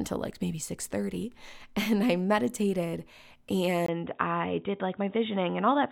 until like maybe 6:30 and I meditated and I did like my visioning and all that